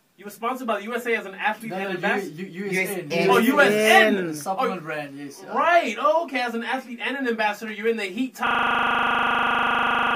you were sponsored by the USA as an athlete no, no, and ambassador. USN. USN. Oh, USN. Supplement oh, brand, yes. Yeah. Right. Oh, okay, as an athlete and an ambassador, you're in the Heat Top